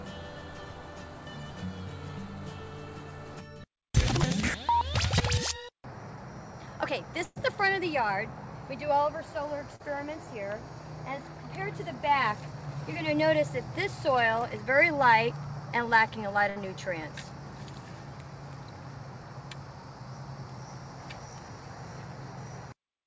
Okay, this is the front of the yard. We do all of our solar experiments here. As compared to the back, you're gonna notice that this soil is very light and lacking a lot of nutrients.